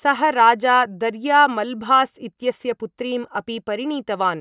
सः राजा दर्या मल्भास् इत्यस्य पुत्रीम् अपि परिणीतवान्।